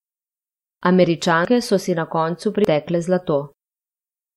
Američanke so si na koncu pritekle zlato.